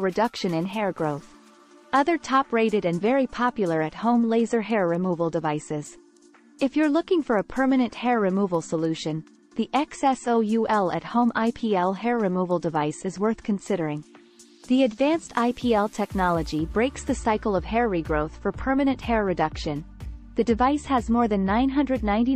reduction in hair growth. Other top-rated and very popular at-home laser hair removal devices. If you're looking for a permanent hair removal solution, the XSOUL at-home IPL hair removal device is worth considering. The advanced IPL technology breaks the cycle of hair regrowth for permanent hair reduction. The device has more than